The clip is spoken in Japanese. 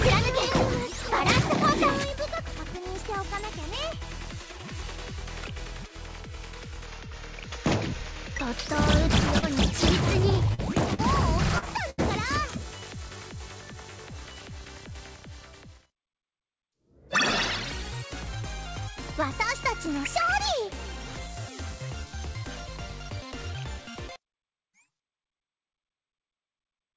けバランス効果深く確認しておかなきゃねとっとをつように緻密にもうったんだから私たちの勝利